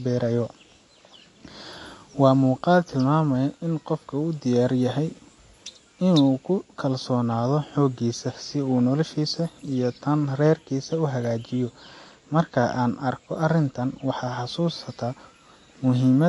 beerayo? Waa muuqaal tilmaamaya in qofkani diyaar u yahay in uu ku kalsoonaado xooggiisa, si uu noloshiisa iyo tan reerkiisa u hagaajiyo. Marka aan arko arrintan, waxaan xasuustaa muhiimadda